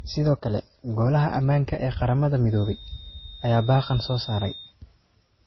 Sidoo kale Golaha Ammaanka ee Qaramada Midoobay ayaa baaqan soo saaray.